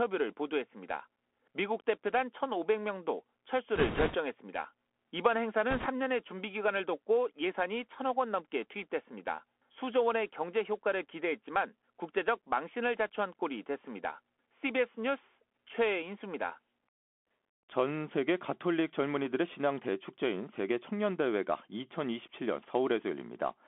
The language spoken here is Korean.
인터뷰를 보도했습니다. 미국 대표단 1,500명도 철수를 결정했습니다. 이번 행사는 3년의 준비 기간을 돕고 예산이 1 0 0 0억원 넘게 투입됐습니다. 수조 원의 경제 효과를 기대했지만 국제적 망신을 자초한 꼴이 됐습니다. CBS 뉴스 최인수입니다. 전 세계 가톨릭 젊은이들의 신앙 대축제인 세계 청년 대회가 2027년 서울에서 열립니다.